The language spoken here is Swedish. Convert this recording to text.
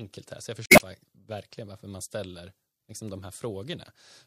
enkelt här, så jag förstår verkligen varför man ställer liksom, de här frågorna.